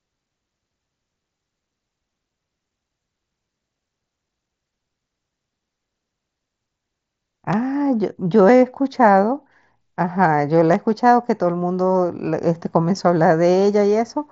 Ah, yo, yo he escuchado, ajá, yo la he escuchado que todo el mundo la- este, comenzó a hablar de ella y eso,